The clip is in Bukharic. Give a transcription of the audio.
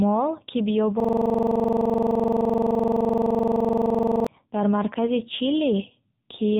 шимол, ки биёбон Дар маркази Чили, ки